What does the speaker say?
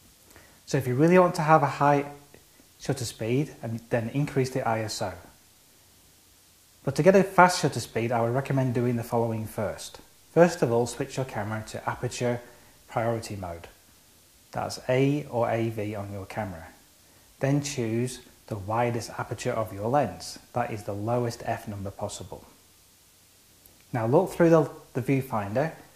So if you really want to have a high shutter speed and then increase the ISO. But to get a fast shutter speed, I would recommend doing the following first. First of all, switch your camera to aperture priority mode that's A or AV on your camera. Then choose the widest aperture of your lens, that is the lowest f number possible. Now look through the, the viewfinder